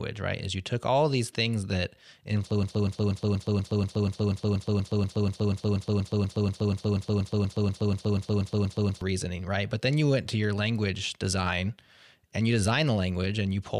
right? Is you took all these things that influenced reasoning, right? But then you went to your language design and you designed the language and you pulled